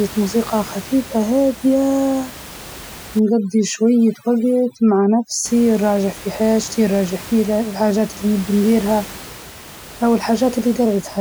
موسيقى هادئة، ونحط جدول للحاجات اللي نبي نديرها في